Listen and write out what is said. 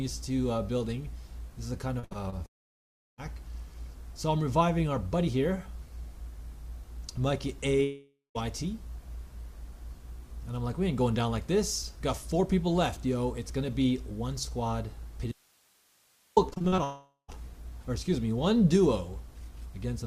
used to uh, building. This is a kind of a uh, back. So I'm reviving our buddy here, Mikey A88YT. And I'm like, we ain't going down like this. Got four people left, yo. It's going to be one squad pitted will come out Or excuse me, one duo against